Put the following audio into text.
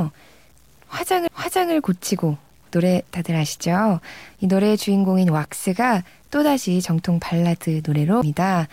화장을 고치고 노래 다들 아시죠? 이 노래의 주인공인 왁스가 또다시 정통 발라드 노래로 돌아왔습니다.